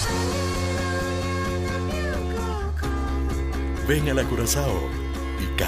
Ven a la Curazao y